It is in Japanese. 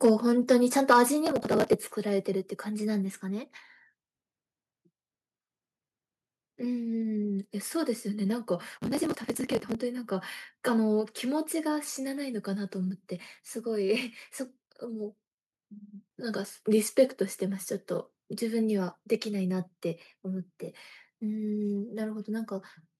構本当にちゃんと味にもこだわって作られてるって感じなんですかねうーん、え、そうですよね。なんか、同じもの食べ続けるって本当になんか、あの、気持ちが死なないのかなと思って、すごい、そ、もうなんかリスペクトしてます。ちょっと自分にはできないなって思って。うーん、なるほど。なんか